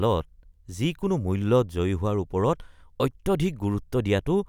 খেলত যিকোনো মূল্যত জয়ী হোৱাৰ ওপৰত অত্যধিক গুৰুত্ব দিয়াটো